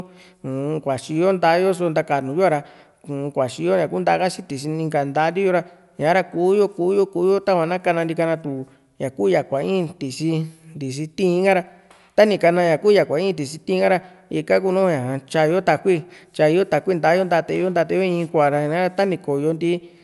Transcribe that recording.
uu-m kuaxi yo nta´a yo só ntakanu yo´a ra kuaxi yo ñaku nta´a yo só ntakanu yo´a ra kuaxi yo ñaku nta´a si tisi inka ntali yo ra ña´ra kuu´yo kuu´yo kuu´yo tava ná kana nti kanatu ñakuu yakua in tisi tisi tiínn ka ra tani ka´na ña kuu yakua in tisi tiín ka ra ika kunu tyayo takui tyayo takui nta´a yo tante´yo tante´yo in kuaa ra tani koyonti